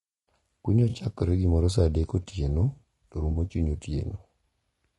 Kunyo chakore gimoro sa adek otieno to rumo chuny otieno.